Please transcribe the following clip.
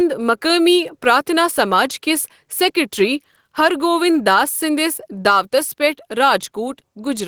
مقٲمی پرٛاتھنا سماج کِس سیكٹری ہرگووِند داس سٕنٛدِس دعوتس پیٹھ راجکوٹ،